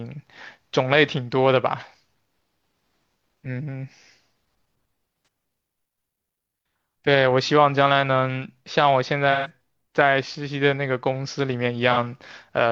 种类挺多的吧，嗯对，我希望将来能像我现在在实习的那个公司里面一样，呃，